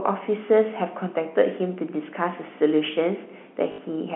officers have contacted him to discuss the solutions that he